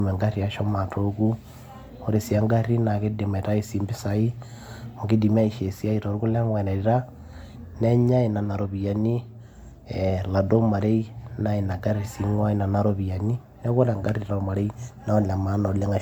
engarri ashomo atooku, ore sii engarri naa kiidim aitayu sii impisai amu kiidimi aishoo esiai te kulie mareita nenyai inena ropiyiani ee oladuo marei naa ina garri sii ing'uaa nena ropiyiani, neeku ore engarri tormarei na ene maana